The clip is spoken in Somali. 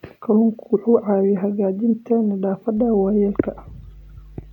Kalluunku wuxuu caawiyaa hagaajinta nafaqada waayeelka.